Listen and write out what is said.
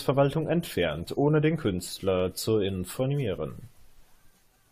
Museumsverwaltung entfernt, ohne den Künstler zu informieren.